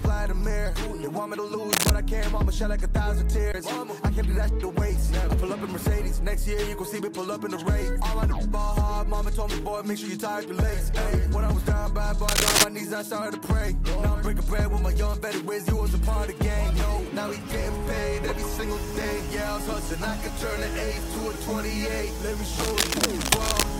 Vladimir. They want me to lose, but I can't. Mama shed like a thousand tears. I can't do that shit to waste. I pull up in Mercedes. Next year, you gon' see me pull up in the race. All I know ball hard. Mama told me, boy, make sure you tie up your legs. Hey, when I was down bad, boy, I got on my knees, I started to pray. Now I'm breaking bread with my young vet, wins. He was a part of the game. No, now he getting paid every single day. Yeah, I was hustling. I could turn an 8 to a 28. Let me show you. 12